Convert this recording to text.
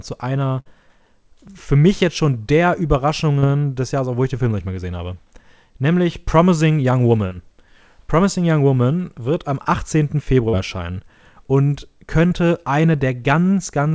zu einer für mich jetzt schon der Überraschungen des Jahres, obwohl ich den Film noch nicht mal gesehen habe. Nämlich Promising Young Woman. Promising Young Woman wird am 18. Februar erscheinen und könnte eine der ganz, ganz,